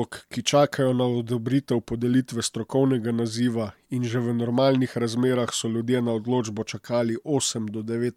ki čakajo na odobritev podelitve strokovnega naziva in že v normalnih razmerah so ljudje na odločbo čakali osem do devet